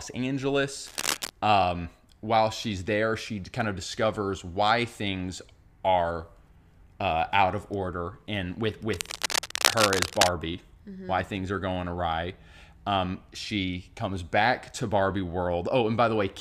Angeles. Um, while she's there, she kind of discovers why things are uh, out of order and with with her as Barbie, mm-hmm. why things are going awry. Um, she comes back to Barbie World. Oh, and by the way,